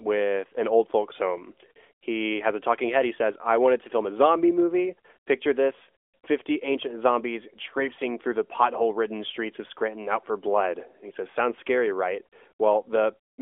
with an old folks' home. He has a talking head. He says, "I wanted to film a zombie movie. Picture this: 50 ancient zombies traipsing through the pothole ridden streets of Scranton out for blood. And he says, Sounds scary, right? Well, the